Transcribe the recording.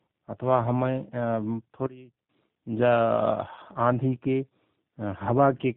। अथवा हमय थोणी जा आँधिके हवाके